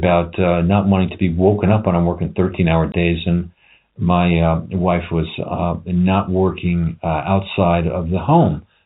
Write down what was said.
about uh, not wanting to be woken up when I'm working 13 hour days. And my um, wife was uh, not working uh, outside of the home.